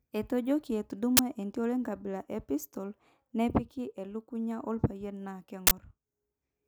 Etejoki etudumua entiol enkabila e pistol, nepik elukunya orpayian naa nengor.